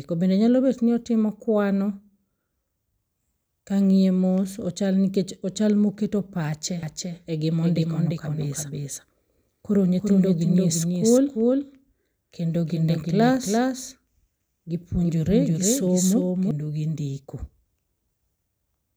Bende nyalo betni otimo kwano, kang'ie mos ochal nkech ochal moketo pache e gimondikono kabisa. Koro nyithindogi nie skul kendo gine klas, gipuonjore, gisomo kendo gindiko.